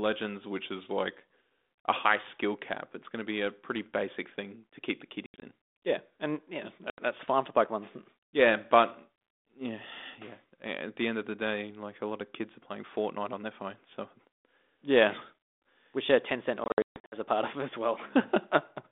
Legends, which is like a high skill cap. It's going to be a pretty basic thing to keep the kiddies in. Yeah, and yeah, that, that's fine for Pokemon. Yeah, but yeah, yeah. At the end of the day, like a lot of kids are playing Fortnite on their phone, so yeah, which uh, Tencent already has a part of as well.